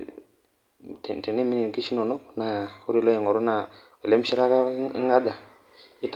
teneimin nkishu inonok na elemishire ake